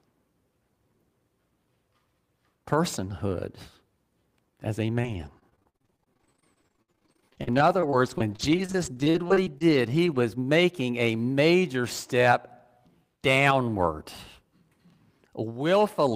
personhood as a man. In other words, when Jesus did what he did, he was making a major step downward, willfully,